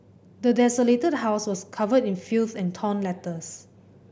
the desolated house was covered in filth and torn letters